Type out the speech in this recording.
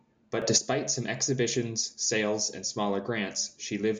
But despite some exhibitions, sales, and smaller grants, she lived